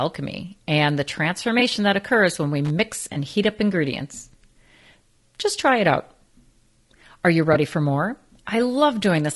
alchemy and the transformation that occurs when we mix and heat up ingredients. Just try it out. Are you ready for more? I love doing this